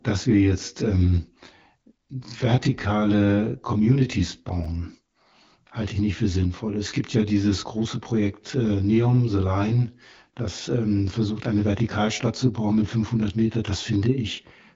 dass wir jetzt ähm, vertikale Communities bauen, halte ich nicht für sinnvoll. Es gibt ja dieses große Projekt äh, Neum, The Line, das ähm, versucht, eine Vertikalstadt zu bauen mit 500 Meter. Das finde ich